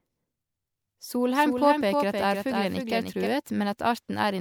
Solheim påpeker at ærfuglen ikke er truet, men at arten er